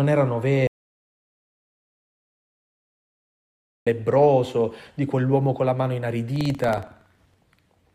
Non erano veri lebroso, di quell'uomo con la mano inaridita.